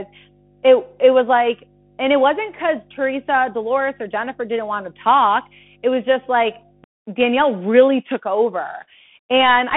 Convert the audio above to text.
it it was like and it wasn't cuz Teresa, Dolores or Jennifer didn't want to talk. It was just like Danielle really took over. And I